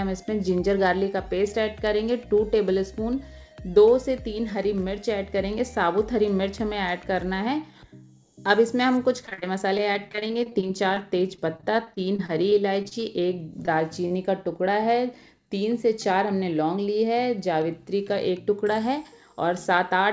हम इसमें ginger garlic का पेस्ट ऐड करेंगे टू टेबल स्पून दो से तीन हरी मिर्च ऐड करेंगे साबुत हरी मिर्च हमें ऐड करना है अब इसमें हम कुछ खड़े मसाले ऐड करेंगे तीन चार तेज पत्ता तीन हरी इलायची एक दालचीनी का टुकड़ा है तीन से चार हमने लौंग ली है जावित्री का एक टुकड़ा है और सात आठ